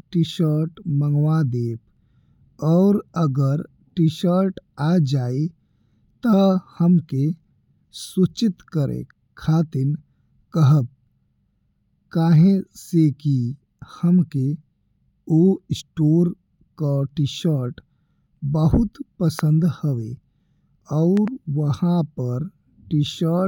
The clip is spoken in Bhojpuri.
टी-शर्ट मंगवा देब और अगर टी-शर्ट आ जाई। ता हमके सूचित करे खातिर कहब, काहे से कि हमके वो स्टोर का टी-शर्ट बहुत पसंद हवे और वहां पर टी-शर्ट